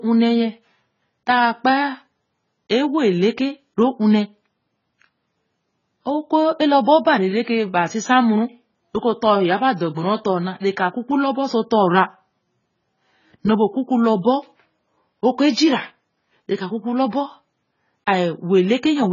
hon ne yen, ta kpa ẽ-wo le ke re ho ne, oku ele bo obavi reki na Sisa moru, re ke o ton ya ya dogbo ton na, re ka kuku la obo, ã ẽ-wo le